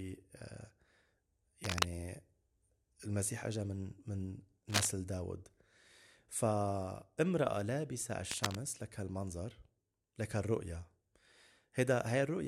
آه، يعني المسيح اجى من من نسل داود فامرأة لابسة الشمس لك المنظر لك الرؤية هيدا هاي الرؤية